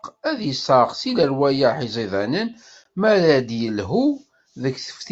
ad isserɣ si lerwayeḥ iẓidanen, mi ara d-ilehhu d teftilin